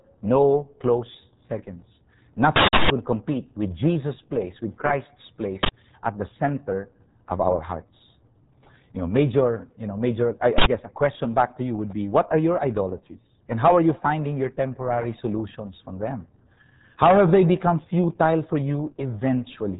no close seconds. Nothing that would compete with Jesus' place, with Christ's place at the center of our hearts. You know, major, you know, major, I, I guess a question back to you would be what are your idolatries? And how are you finding your temporary solutions from them? How have they become futile for you eventually?